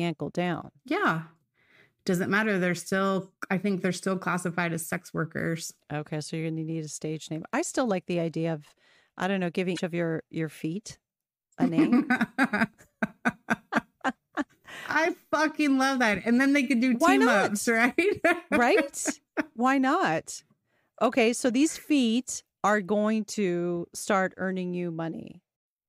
ankle down. Yeah. Doesn't matter. They're still, I think they're still classified as sex workers. Okay. So you're going to need a stage name. I still like the idea of, I don't know, giving of your your feet a name. I fucking love that. And then they could do Why team not? ups, right? right? Why not? Okay, so these feet are going to start earning you money.